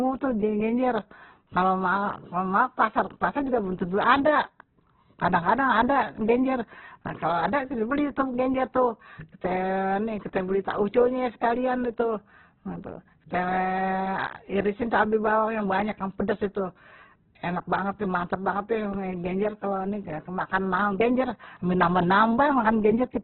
semua itu genjer. Kalau mau ke pasar, ke pasar juga bentuk itu ada. Kadang-kadang ada genjer. Kalau ada, kite beli itu genjer. Kite beli tauconya sekalian itu. Kite irisin cabai bawang yang banyak, yang pedas itu. Enak banget, mantap banget genjer. Makan genjer, ampe nambah nambah makan genjer kite